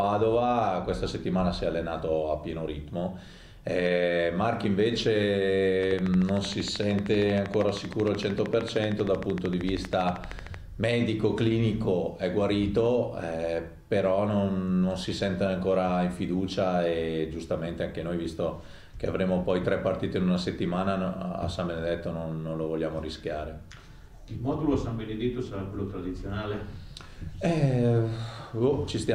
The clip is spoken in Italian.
Padova, questa settimana si è allenato a pieno ritmo eh, Marchi invece eh, non si sente ancora sicuro al 100% dal punto di vista medico, clinico, è guarito, eh, però non, non, si sente ancora in fiducia e giustamente anche noi, visto che avremo poi tre partite in una settimana, a San Benedetto non, non lo vogliamo rischiare. Il modulo San Benedetto sarà quello tradizionale? Eh boh, ci stiamo